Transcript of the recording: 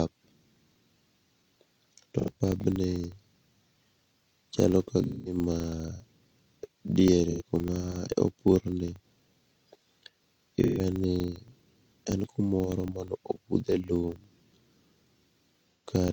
to pabni chalo ka gima diere kuma opurni, iweni en kumoro mane opudhe lum, kata